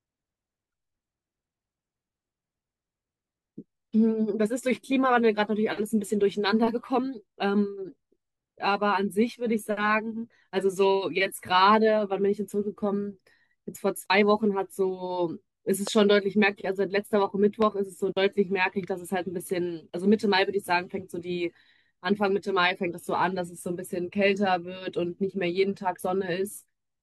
Hm, Das ist durch Klimawandel gerade natürlich alles ein bisschen durcheinander gekommen. Ähm, Aber an sich würde ich sagen, also so jetzt gerade, wann bin ich denn zurückgekommen? Jetzt vor zwei Wochen hat so, ist es schon deutlich merklich, also seit letzter Woche Mittwoch ist es so deutlich merklich, dass es halt ein bisschen, also Mitte Mai würde ich sagen, fängt so die, Anfang Mitte Mai fängt es so an, dass es so ein bisschen kälter wird und nicht mehr jeden Tag Sonne ist.